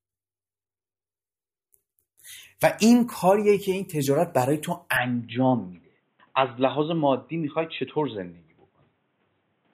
و این کاریه که این تجارت برای تو انجام میده از لحاظ مادی میخوای چطور زندگی بکنی